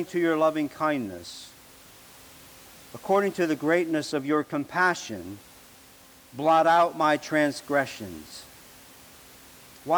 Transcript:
to your loving kindness, according to the greatness of your compassion, blot out my transgressions.